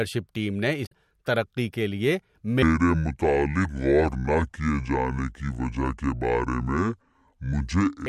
team نے ترقی کے لیے میرے متعلق غور نہ کیے جانے کی وجہ کے بارے میں مجھے ایک